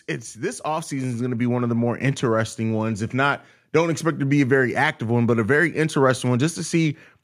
it's this offseason is going to be one of the more interesting ones. If not, don't expect to be a very active one, but a very interesting one just to see